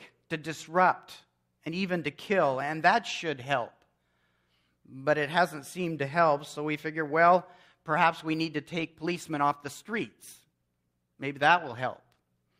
to disrupt, and even to kill. And that should help. But it hasn't seemed to help, so we figure, well, perhaps we need to take policemen off the streets. Maybe that will help.